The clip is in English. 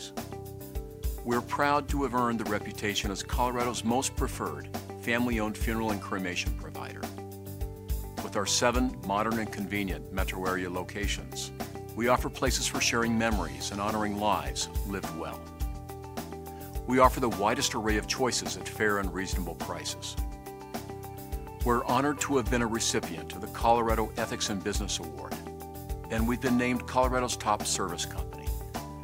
We're proud to have earned the reputation as Colorado's most preferred family-owned funeral and cremation provider. With our seven modern and convenient metro area locations, we offer places for sharing memories and honoring lives lived well. We offer the widest array of choices at fair and reasonable prices. We're honored to have been a recipient of the Colorado Ethics and Business Award, and we've been named Colorado's top service company.